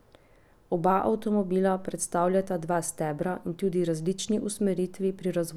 Oba avtomobila predstavljata dva stebra in tudi različni usmeritvi pri